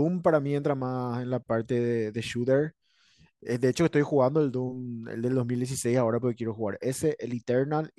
Doom para mí entra más en la parte de, de shooter. Eh, De hecho, estoy jugando el Doom, el del 2016 ahora porque quiero jugar ese, el Eternal,